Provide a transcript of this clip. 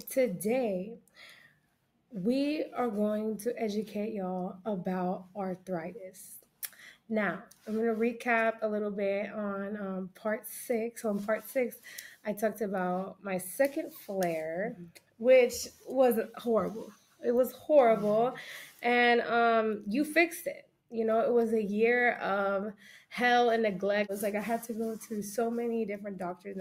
today, we are going to educate y'all about arthritis. Now, I'm going to recap a little bit on um, part six. On part six, I talked about my second flare, mm-hmm. which was horrible. It was horrible. And um, you fixed it. You know, it was a year of hell and neglect. It was like I had to go to so many different doctors,